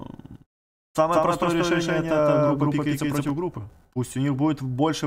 Самое простое решение это группа пикается против группы. Пусть у них будет больше